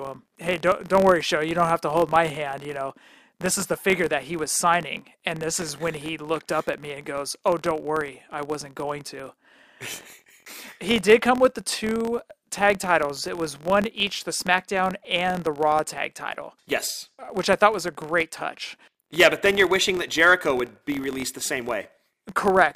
him, "Hey, don't don't worry, Show, you don't have to hold my hand," you know, this is the figure that he was signing, and this is when he looked up at me and goes, "Oh, don't worry, I wasn't going to." he did come with the two tag titles. It was one each the SmackDown and the Raw tag title. Yes. Uh, which I thought was a great touch. Yeah, but then you're wishing that Jericho would be released the same way. Correct.